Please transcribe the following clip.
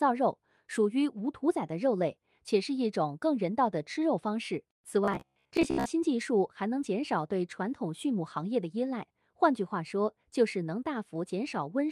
造肉属于无屠宰的肉类，且是一种更人道的吃肉方式。此外，这项新技术还能减少对传统畜牧行业的依赖，换句话说，就是能大幅减少温